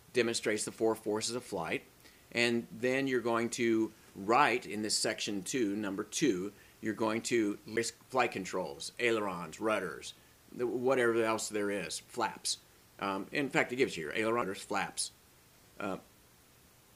demonstrates the four forces of flight. And then you're going to write in this section two, number two, you're going to various flight controls, ailerons, rudders, whatever else there is, flaps. Um, in fact, it gives you your ailerons, rudders, flaps. Uh,